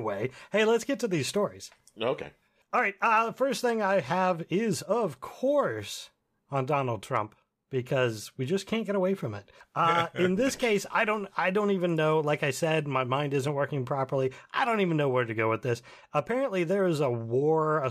hey, let's get to these stories. Okay. All right. Uh, first thing I have is, of course, on Donald Trump because we just can't get away from it. Uh, in this case, I don't, I don't even know. Like I said, my mind isn't working properly. I don't even know where to go with this. Apparently, there is a war, a